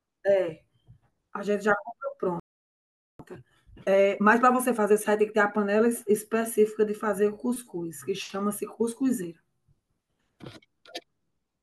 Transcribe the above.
É, a gente já comprou pronta. É, mas para você fazer, você vai ter que ter a panela es- específica de fazer o cuscuz, que chama-se cuscuzeira.